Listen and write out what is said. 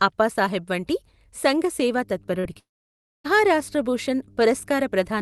అప్పాసాహెబ్ వంటి సంఘసేవా తత్పరుడికి మహారాష్ట్ర భూషణ్ పురస్కార ప్రదానం